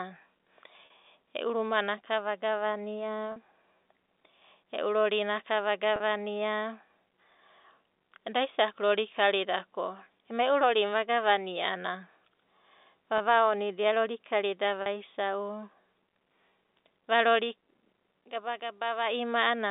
a'ana e'u rumana ka vagavania, e'u rorina kai vagavania. Daisa'aku rori karida ko ema e'u rorina vagavania, a'ana vavaonidia rori karida rorina eda vaisa'u, va rori, Gabagaba vaima a'anana,